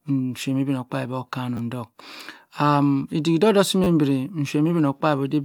nshami igmokpabi ten okanum dok aha iddik ddok ddok kimi bri shami igbmokpabk odey